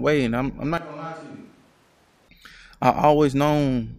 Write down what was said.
way and I'm, I'm not gonna lie to you i always known